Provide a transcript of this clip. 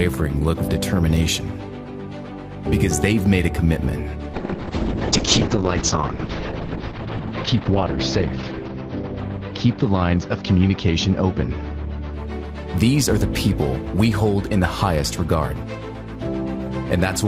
unwavering look of determination. Because they've made a commitment to keep the lights on, keep water safe, keep the lines of communication open. These are the people we hold in the highest regard. And that's